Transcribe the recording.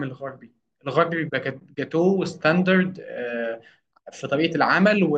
غربي الغربي بيبقى جاتوه وستاندرد آه، في طريقه العمل